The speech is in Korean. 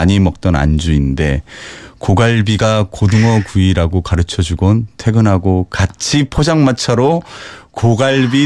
많이 먹던 안주인데 고갈비가 고등어 구이라고 가르쳐 주곤 퇴근하고 같이 포장마차로 고갈비